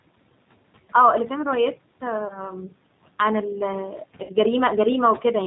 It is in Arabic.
اه اللي بتعمل روايات آم، عن ال- الجريمة جريمة وكده